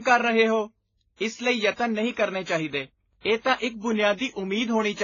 ਕਰ ਰਹੇ ਹੋ? ਇਸ ਲਈ ਯਤਨ ਨਹੀਂ ਕਰਨੇ ਚਾਹੀਦੇ, ਇਹ ਤਾਂ ਇੱਕ ਬੁਨਿਆਦੀ ਉਮੀਦ ਹੋਣੀ